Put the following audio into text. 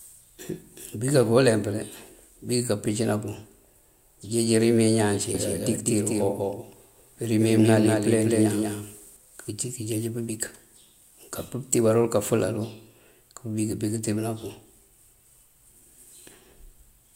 Pëëbik aka uleemp de, pëëbik káampicëna pun. Pëënjeej irimi iyi ñaan cí káadikëtir uko, irimi iyi mëëŋal pëëlenţ iñaan këënjeej pëëbik këëtíbárël kafëlalu. Pëëbik pin këëtíbëná pun.